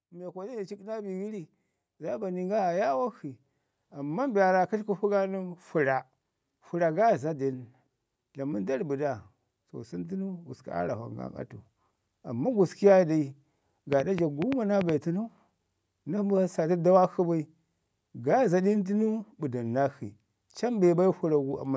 miyakuwa da ni da cikɗu naa bi gəri zaabananin ga aa yaawok shi. Amman be aa kətl gəshi gu nən fəra. Fəra gaaza den, dlamun da rəbu da, to sən tənu gusku aa ravan gan atu, amma gusku yaayen den, gaaɗa ja guuma naa be tənu na pasatu dawak shi bai. Gaazaɗin tənu bədamu nakshi cam be bai fəra gu, amman